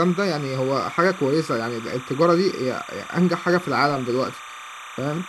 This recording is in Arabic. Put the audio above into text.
ده يعني هو حاجه كويسه يعني التجاره دي هي هي انجح حاجه في العالم دلوقتي فاهم